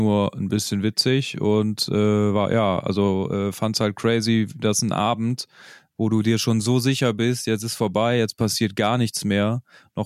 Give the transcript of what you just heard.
nur ein bisschen witzig und äh, war ja, also äh, es halt crazy, dass ein Abend, wo du dir schon so sicher bist, jetzt ist vorbei, jetzt passiert gar nichts mehr,